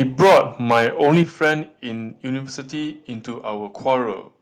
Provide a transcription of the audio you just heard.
brought my only friend in university into our quarrel